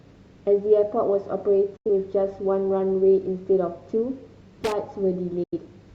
as the airport was operating with just one runway instead of two flights were delayed